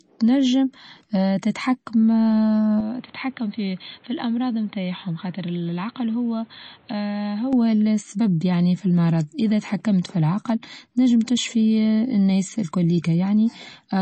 تنچم اه تتحكم اه تتحكم في-في الأمراض نتاعهم خاطر العقل هو اه هو السبب يعني في المرض، إذا تحكمت في العقل نچم تشفى الناس الكوليكا يعنى آآ